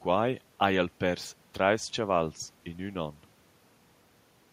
quai haja’l pers trais chavals in ün on.